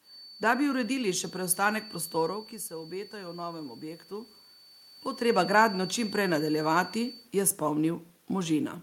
Da bi uredili še preostanek prostorov, ki se obetajo v novem objektu, bo treba gradnjo čim prej nadaljevati, je spomnil Možina.